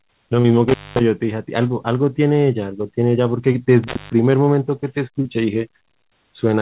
Lo mismo yo te dije a ti, algo, algo tiene ella, algo tiene ella, porque desde primer momento que te escuché dije, suena